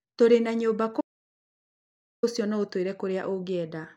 Tũrĩ na nyũmba ũcio no ũtwĩre kĩrĩa ũngĩenda.